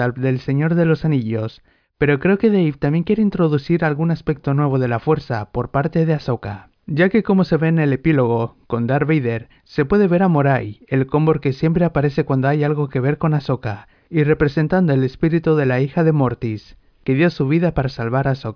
del Señor de los Anillos, pero creo que Dave también quiere introducir algún aspecto nuevo de la fuerza por parte de Ahsoka. Ya que como se ve en el epílogo, con Darth Vader, se puede ver a Morai, el combo que siempre aparece cuando hay algo que ver con Ahsoka, y representando el espíritu de la hija de Mortis, que dio su vida para salvar a